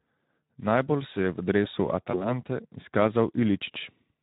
Najbolj se je v dresu Atalante izkazal Iličić.